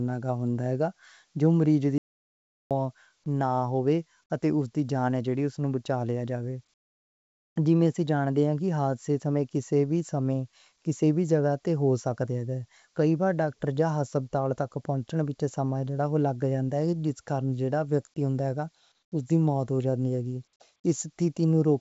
کرنی ہوندی اے۔ جو مریض دی کرن لئی ہووے اتے اس دی جان بچا لیوئی جاوے۔ کی حادثے کسی وی سماں، کسی وی جگہ وچ ہو سکدے نیں۔ کئی وار ڈاکٹر تے ہسپتال تک پہنچن وچ سماں لگ جاوے، جیہڑے ویکتی نوں نہ ملے اوہدے موت ہو جاندی۔ اس ستھِتی